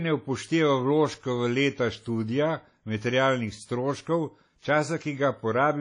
ne upošteva vložka v leta študija, materialnih stroškov, časa, ki ga porabim